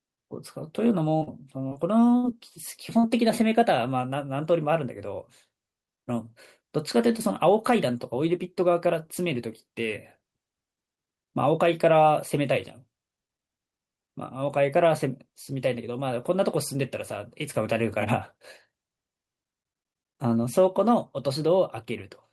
構使う。というのも、その、この基基本的な攻め方は、まあ、な何通りもあるんだけど、あのどっちかというと、その、青階段とかオイルピット側から詰めるときって、まあ、青階から攻めたいじゃん。まあ、青階から攻め、進みたいんだけど、まあ、こんなとこ進んでったらさ、いつか撃たれるから、あの、倉庫の落とし戸を開けると。